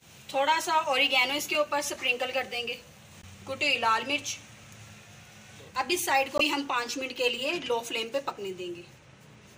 थोड़ा सा औरिगैनो इसके ऊपर स्प्रिंकल कर देंगे कुटी लाल मिर्च अब इस साइड को भी हम पाँच मिनट के लिए लो फ्लेम पे पकने देंगे